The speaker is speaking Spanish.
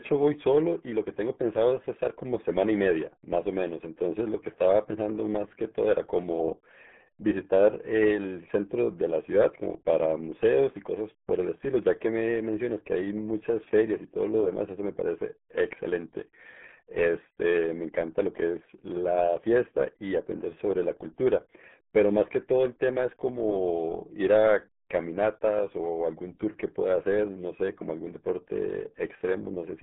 hecho voy solo y lo que tengo pensado es estar como semana y media, más o menos. Entonces lo que estaba pensando más que todo era como visitar el centro de la ciudad como para museos y cosas por el estilo, ya que me mencionas que hay muchas ferias y todo lo demás, eso me parece excelente. Este, me encanta lo que es la fiesta y aprender sobre la cultura, pero más que todo el tema es como ir a caminatas o algún tour que pueda hacer, no sé, como algún deporte extremo, no sé si